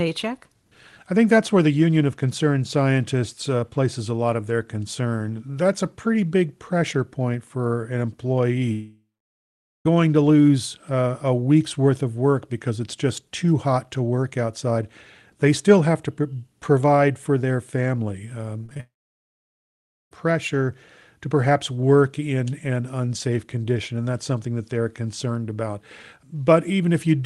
paycheck? I think that's where the Union of Concerned Scientists uh, places a lot of their concern. That's a pretty big pressure point for an employee. going to lose uh, a week's worth of work because it's just too hot to work outside, they still have to pr- provide for their family. Um, pressure to perhaps work in an unsafe condition. And that's something that they're concerned about but even if you